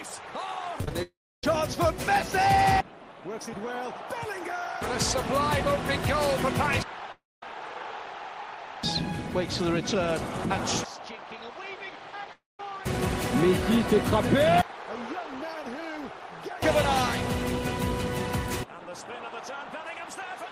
Oh. The chance for Messi. Works it well. Bellingham. And a sublime opening goal for Paris. Waits for the return and jinking and weaving and scoring. Messi s'est frappé. And the spin of